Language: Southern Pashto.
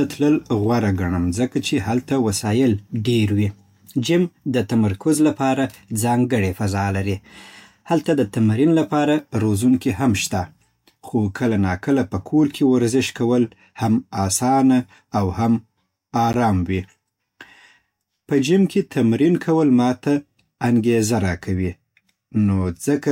تلل غوره ګڼم ځکه چې هلته وسایل ډېر وي. جېم د تمرکز لپاره ځانګړې فضا لري. هلته د تمرین لپاره روزونکي هم شته. خو کله ناکله په کور کې ورزش کول هم آسانه او آرام وي. په جېم کې تمرین کول ما ته انګېزه راکوي. نو ځکه